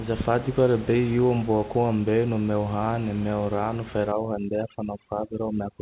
Azafady koahy rabe. Io amboako io ambeo meo hany, meo rano fa i raho handeha fa nao fa avy raho omeko drala